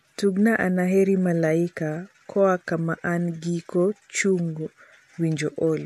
tugna anaheri malaika koa kama an giko chung winjo olly